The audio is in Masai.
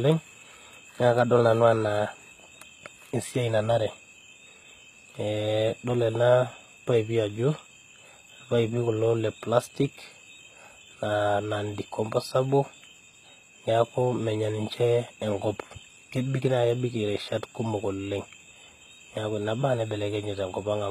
oleng nia kadol nanau anaa esiai nanare eh idol ena paipi ajo irpaipi kulo le plastic naa non decomposable niaku menya ninche enkop kebik naa kebik irishat kumok oleng niaku ina baa naibelekenye tenkop ang